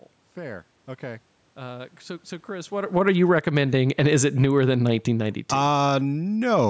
Fair. Okay. Uh, so, so Chris, what what are you recommending, and is it newer than 1992? Uh, no,